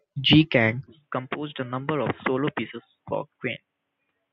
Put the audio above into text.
Ji Kang composed a number of solo pieces for Qin.